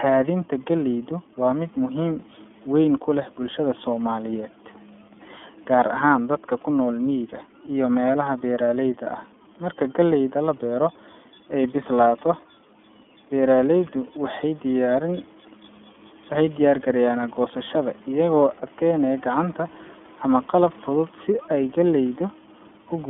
haadintu galleyda waa mid muhiim weyn ku leh bulshada Soomaaliyeed, gaar ahaan dadka ku nool miyiga iyo meelaha beeraleyda ah. Marka galleyda la beero oo ay bislaato, beeraleydu waxay u diyaar gareyanaa goosashada, iyagoo adeeynaya gacanta ama qalab fudud si ay galleyda uga